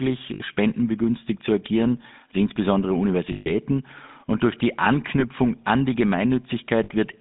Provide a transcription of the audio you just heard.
möglich, spendenbegünstigt zu agieren, also insbesondere Universitäten. Und durch die Anknüpfung an die Gemeinnützigkeit wird